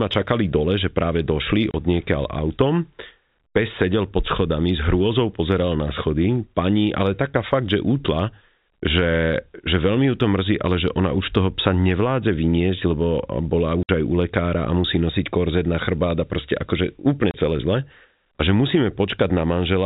ma čakali dole, že práve došli od niekiaľ autom, pes sedel pod schodami, s hrôzou pozeral na schody, pani, ale taká fakt, že útla, že, že veľmi ju to mrzí, ale že ona už toho psa nevládze vyniesť, lebo bola už aj u lekára a musí nosiť korzet na chrbát a proste akože úplne celé zle. A že musíme počkať na manžela,